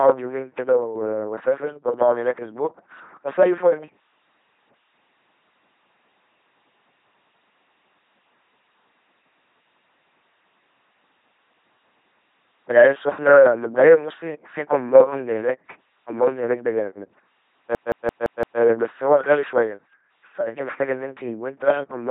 اقعد يومين كده و- واسافر برضه اقعد هناك اسبوع اصيف واجي العين السخنة مبدئيا بصي في كومباوند هناك كومباوند هناك ده جامد أه بس هو غالي شوية فأنت محتاجة إن أنت وأنت رايحة الكومباوند